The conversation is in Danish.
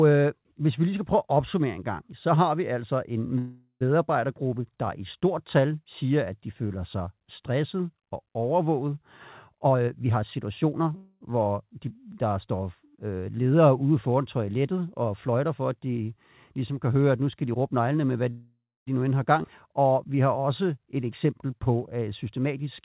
øh, hvis vi lige skal prøve at opsummere en gang, så har vi altså en medarbejdergruppe, der i stort tal siger, at de føler sig stresset og overvåget, og øh, vi har situationer, hvor de, der står øh, ledere ude foran toilettet og fløjter for, at de ligesom kan høre, at nu skal de råbe neglene med, hvad de nu end har gang Og vi har også et eksempel på øh, systematisk